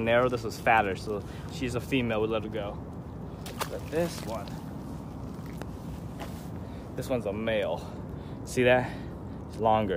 narrow, this was fatter, so she's a female, we let her go. But this one, this one's a male. See that? It's longer.